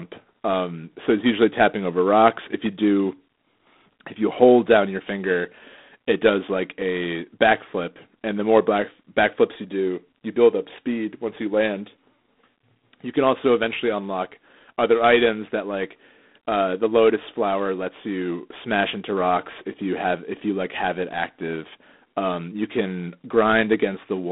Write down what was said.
Um, so it's usually tapping over rocks. If you do, if you hold down your finger, it does like a backflip, and the more back backflips you do, you build up speed once you land. You can also eventually unlock other items that like uh, the lotus flower lets you smash into rocks if you have if you like have it active. Um, you can grind against the